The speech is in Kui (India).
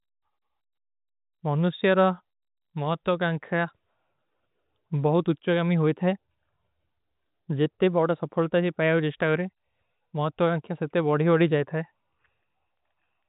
ମହନୁସ୍ଯାରୋ ମହତୋକାଂଖ୍ଯା ବହୁତ ଉଚ୍ଛୋ ଗାମୀ ହୋଈ ଥାଏ ଜେତେ ବଡା ସଫଲତାରୀ ପାଯାଓ ଜିସ୍ଟା ଗରେ, ମହତୋକାଂଖ୍ଯା ସେତେ ବଢୀ ହୋଡୀ ଜାଏ ଥାଏ।